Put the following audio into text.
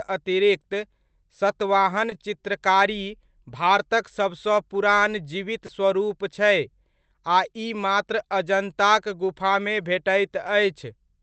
अतिरिक्त सतवाहन चित्रकारी भारतक सबसँ पुरानऽ जीवित स्वरूप छै आ ई मात्र अजन्ताक गुफामे भेटैत अछि।